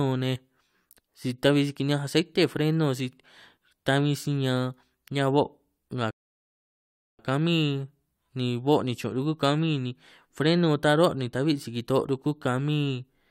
nej si ta'hui kiniñanj aceite frenu tan huin si ñan o' nga kamín, ni o' nichun' ruku kamin ni frenu ta ro' ni ta'hui' si kito'o rukú kamín